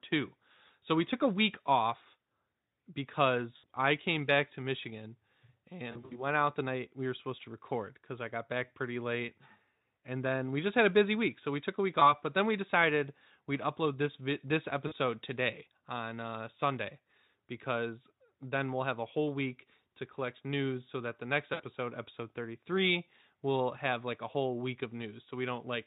two. So, we took a week off because I came back to Michigan and we went out the night we were supposed to record because I got back pretty late. And then we just had a busy week, so we took a week off. But then we decided we'd upload this vi- this episode today on uh, Sunday because then we'll have a whole week to collect news so that the next episode, episode 33, will have like a whole week of news. So we don't like